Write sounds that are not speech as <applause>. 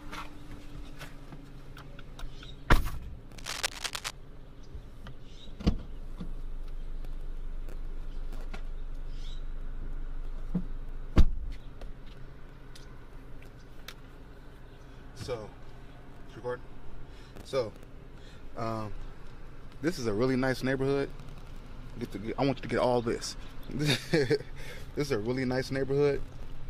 So, it's recording. So, um, this is a really nice neighborhood. Get to, get, I want you to get all this. <laughs> this is a really nice neighborhood,